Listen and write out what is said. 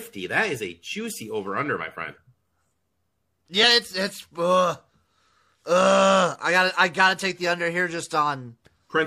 50. That is a juicy over under, my friend. Yeah, it's it's uh, uh I gotta I gotta take the under here just on